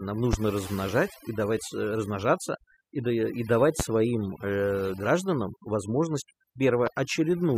Нам нужно размножать и давать, размножаться и, да, и давать своим э, гражданам возможность первоочередную